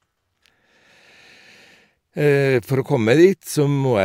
For å komme meg dit så må